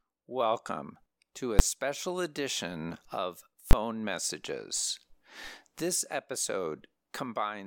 Welcome to a special edition of Phone Messages. This episode combines